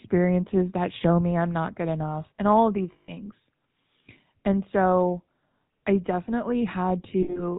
experiences that show me I'm not good enough, and all of these things. And so I definitely had to